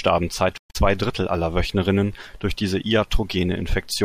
starben zeitweise zwei Drittel aller Wöchnerinnen durch diese iatrogene Infektion.